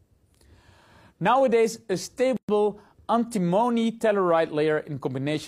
Nowadays, a stable antimony telluride layer in combination